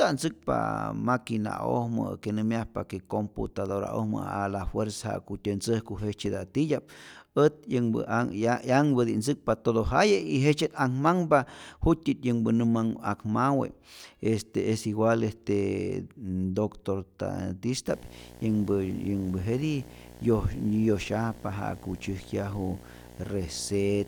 nta't ntzäkpa maquina'ojmä ke nämyjapa que computadora'ojmä a la fuerza ja'kutyä ntzäjku jejtzyeta'p titya'p, ät yänhpä anh ya 'yanhpäti't ntzäkpa totojaye y jejtzye't anhmanhpa jut'tyit yänhpä nä manhu akmawe' este, es igual este totortajtista'p yänhpä yänhpä jetij yoj yosyajpa ja'ku tyäjkyaju receta,